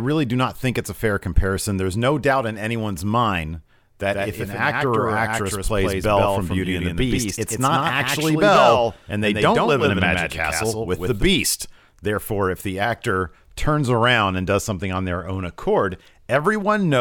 really do not think it's a fair comparison. There's no doubt in anyone's mind." That if an actor or actress plays Belle from Beauty and the Beast, it's not actually Belle, and they don't live in a magic castle with the Beast. Therefore, if the actor turns around and does something on their own accord, everyone